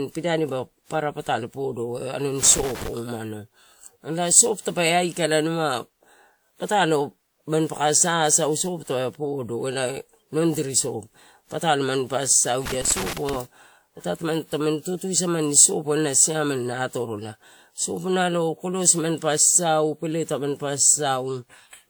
pidani papara patalo podo, eh namin sopo umado. Elae sopo tape aikala duma patalo manpaka sasau, sopo tape podo elae londri sopo, sopo elae siamela manpa sasau,